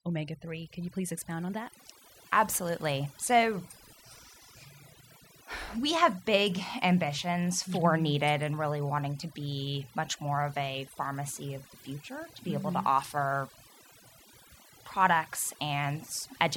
omega-3 could you please expound on that absolutely so we have big ambitions for mm-hmm. needed and really wanting to be much more of a pharmacy of the future to be mm-hmm. able to mm-hmm. offer products and